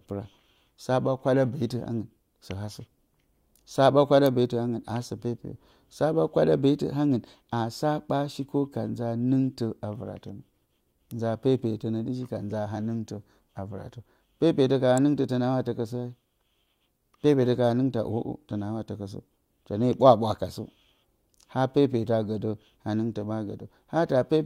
pɨra sǝ hasǝ sa ɓa kwada betǝ angɨn pepeyǝsaa ɓa kwada beti angɨn asǝ pepeyǝ asa ɓa shi kǝu ka hanɨngtǝ a vɨratǝ nza pepetǝ nǝ dɨ hika nza haningtǝ a vɨratǝ, pepetǝ ka hanɨngtǝ tǝnaawa tǝkǝsǝ pepetǝ ka hanɨngtǝ oo tɨna wa tǝkǝsǝ tǝne ɓwaɓwa ka sǝ ha pepeta gǝ dǝ hanɨngtǝ ɓa gǝ dǝ ha taa